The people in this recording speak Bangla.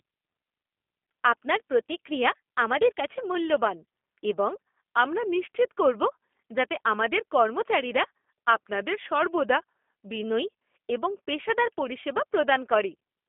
আপনার প্রতিক্রিয়া আমাদের কাছে মূল্যবান এবং আমরা নিশ্চিত করবো যাতে আমাদের কর্মচারীরা আপনাদের সর্বদা বিনয়ী এবং পেশাদার পরিষেবা প্রদান করে।